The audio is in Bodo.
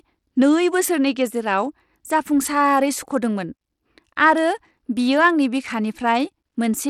नै बोसोरनि गेजेराव जाफुंसारै सुख'दोंमोन आरो बियो आंनि बिखानिफ्राय मोनसे